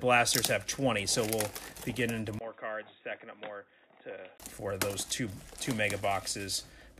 Blasters have 20, so we'll be getting into more cards, stacking up more to for those two two Mega boxes.